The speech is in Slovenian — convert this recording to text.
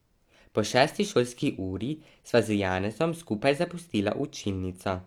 Po šesti šolski uri sva z Janezom skupaj zapustila učilnico.